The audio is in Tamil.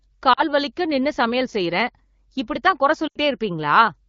கால் வலிக்க நின்னு சமையல் செய்யறேன். இப்படித்தான் குறை சொல்லிட்டே இருப்பீங்களா.